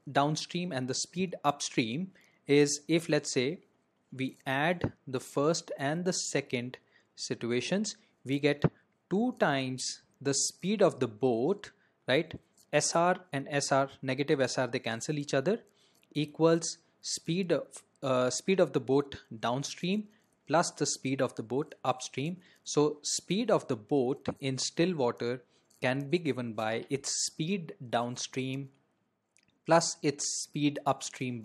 downstream and the speed upstream is if let's say we add the first and the second situations, we get two times the speed of the boat, right? SR and SR, negative SR, they cancel each other, equals speed of, uh, speed of the boat downstream plus the speed of the boat upstream. So speed of the boat in still water can be given by its speed downstream plus its speed upstream